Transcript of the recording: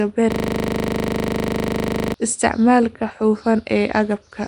beertu isticmaalka hufan ee agabka.